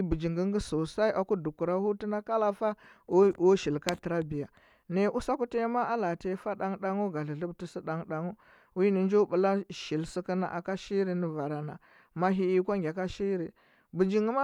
begi ngɚ ngɚ sosai aku dɚhɚ kura hutu na valufa o shili ka tarabiya na ya usa ku tiya ma a latiya fa ɗamgbɚ ɗanghɚ ga lɚlɚblɚ sɚ ɗau ngɚ ɗanghɚ wi nɚ njo ɓla shili suku na aka shiri nɚ vara na mahii kwa ka shiri bogi ma